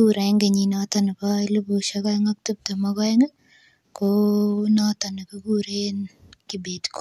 kura en kenyit noton nebo elipusiek oeng ak tiptem ak oeng ih ko noton nekikuren Kibet